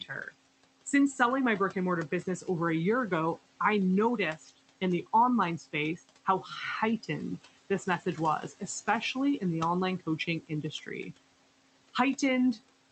winter. Since selling my brick and mortar business over a year ago, I noticed in the online space how heightened this message was, especially in the online coaching industry. Heightened